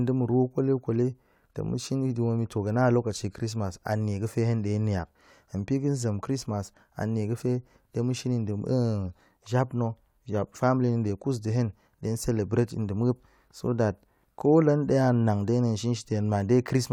de rwu kwalekwale tong ma̱ shin to ga̱ na alokaci chrismas nie ga̱fe hen de niak, hen pi ga̱ zem chrismas an nie ga̱fe de ma̱ shin ni nde jap na̱ jap family na̱ de kus nde hen de celebrate tin nda̱ muap so that ko la de an nang dai hen de tong shin shit yi hen man dai chrismas